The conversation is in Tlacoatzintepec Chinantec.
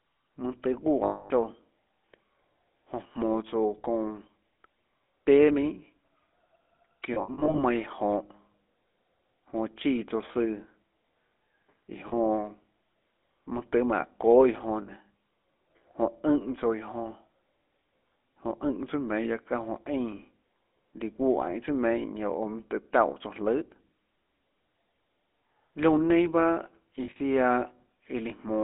Mønâ tøê guè tsouã jonã jmonå tsouã çounã téà minhà çióhå mónà manã iã jonhå jonã chíã tsouã søã iã jonã mønâ tøê manã çóâ iã jonã nénå jonã ùnhã tsouã iã jonã jonã ùnhã tsùà meinhâ guiaâ çáhå jonã eínã líã guè ainê tsùà meinhâ ñanã oå mønâ tøê tauè tsouã jløhà liónã neinâ bahâ iã ziaã iã líã jmonå